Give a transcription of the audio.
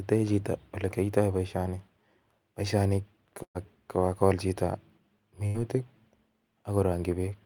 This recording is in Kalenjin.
onetitoi chito olekiyoitoi boishoni, kogakool chito minutiik ak korongyii beek ak